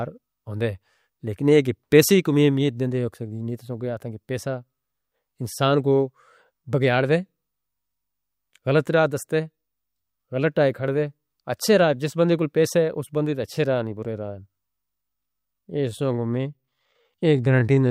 ہوندے نی۔ لیکن ایہ کہ پیسے ہی کم اے، امید دیندے نی؟ نہیں، تساں کوئی آکھو، پیسہ انسان کو بگاڑ دیندا اے۔ غلط راہ تے پچھاڑ دیندا اے۔ غلط راہ تے کھڑا کر دیندا اے۔ اچھے راہ؟ جس بندے کول پیسہ اے، اوہ بندہ اچھے راہ تے نئیں ہوندا، برے راہ تے ہوندا اے۔ ایہ سنو غمی دی گارنٹی